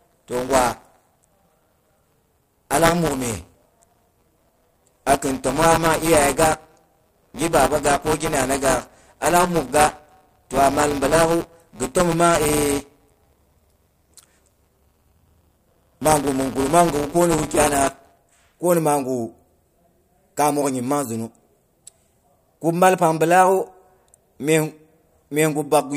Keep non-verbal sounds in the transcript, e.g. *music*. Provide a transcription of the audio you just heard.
toh ngwa, a laak muk mye. Akin tomong nghak mang iyaye gaak, gi baba gaak ko gi naa gaak alak mukgha. Waak mal bi laakgh ghi tomong *hesitation* mang *unintelligible* magu min gul mang gawu, ko ni magu kamook nyim mang zinu, kub mal pang bilaak ghu, megu bak